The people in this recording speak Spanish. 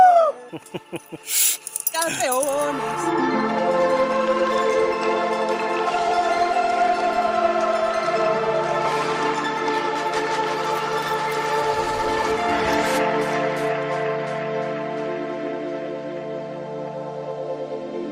homem.